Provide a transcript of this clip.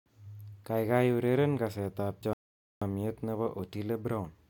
Kaikai ureren kaset ab chomiet nebo Otile Brown